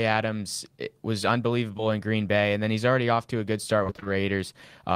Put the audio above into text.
Adams eh, was unbelievable in Green Bay, and then he's already off to a good start with the Raiders. Uh,